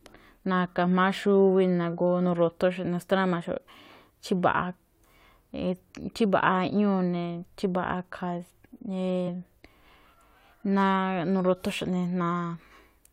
na̱ka̱ ga̱jma̱á xuwi nagoo naro̱thonxo̱ꞌ ne̱ nu̱strámaxo̱ꞌ ne̱ chímbaꞌa, chímbaꞌa iꞌñúu ne̱, chímbaꞌa ikhaa na̱ro̱thonxo̱ꞌ ne̱, na̱-naka̱